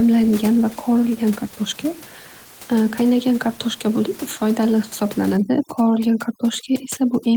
dimlagan va qovurilgan kartoshka. Qaynagan kartoshka bu juda ham foydali hisoblanadi. Qovurilgan kartoshka esa bu